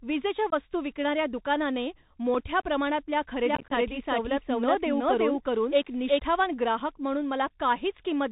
विजेच्या वस्तू विकणाऱ्या दुकानाने मोठ्या प्रमाणातल्या खरेदीसाठी सवलत न देऊ करून एक निष्ठावान ग्राहक म्हणून मला काहीच किंमत